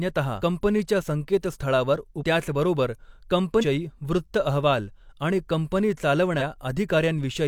कंपनीच्या संकेतस्थळावर त्याचबरोबर कंपनीविषयी वृत्त अहवाल आणि कंपनी चालवणाऱ्या अधिकाऱ्यांविषयी